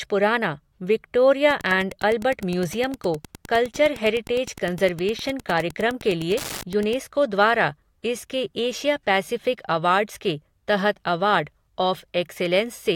पुराना, Victoria and Albert museum को, culture heritage conservation कार्यक्रम के लिए, यूनेस्को द्वारा, इसके एशिया पैसिफ़िक अवाडर्स के, तहत अवार्ड, ऑफ़ एक्सेलेन्स से,